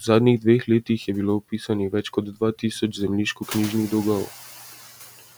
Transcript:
zadnjih dveh letih je bilo vpisanih več kot dva tisoč zemljiškoknjižnih dolgov.